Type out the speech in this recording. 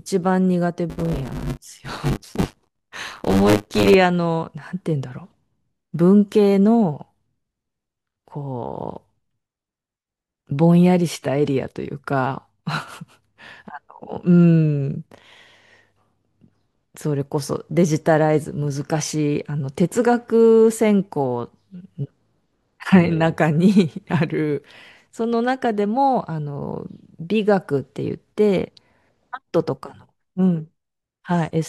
一番苦手分野なんですよ。思いっきりあの、なんて言うんだろう。文系の、こう、ぼんやりしたエリアというか、うん、それこそデジタライズ難しい、あの、哲学専攻、のはい、うん。中に ある、その中でも、あの、美学って言って、アートとかの、うん、はい、エス